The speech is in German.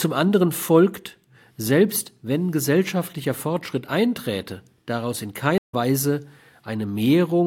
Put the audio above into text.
zum anderen folgt, selbst wenn gesellschaftlicher Fortschritt einträte, daraus in keiner Weise eine Mehrung